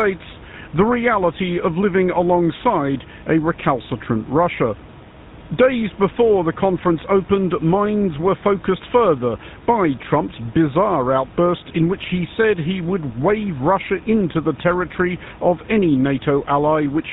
States, the reality of living alongside a recalcitrant Russia. Days before the conference opened, minds were focused further by Trump's bizarre outburst in which he said he would wave Russia into the territory of any NATO ally which